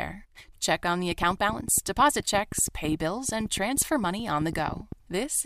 Check on the account balance, deposit checks, pay bills, and transfer money on the go. This